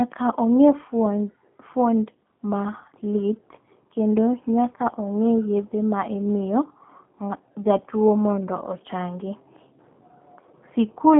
nyaka ong'e fwond malit kendo nyaka ong'e yedhe ma imiyo jatuwo mondo ochangi. sikul